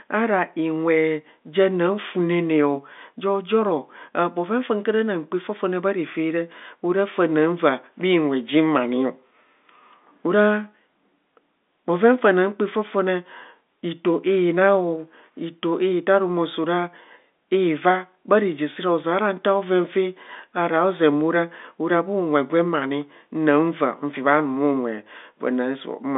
ara inwe jana funene o, jojoro bhoven fa kara na kpaa fofone bha refe re ora kara uaa bhi nwe jiin orii o, ara bhoven fa na kpaa fofone itoo inaa o, itoo itaar o, mo so rae ivaa, bha reje ozeara nta oven fe ara zee bho ra, ara bhu nwen na nvaa nfi bha numunwe gwa na saa bho